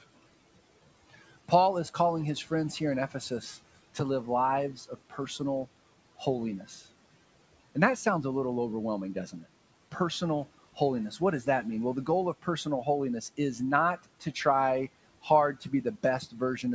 Paul is calling his friends here in Ephesus to live lives of personal holiness. And that sounds a little overwhelming, doesn't it? Personal holiness. What does that mean? Well, the goal of personal holiness is not to try hard to be the best version